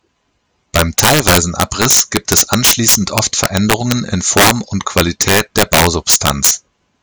Beim teilweisen Abriss gibt es anschließend oft Veränderungen in Form und Qualität der Bausubstanz.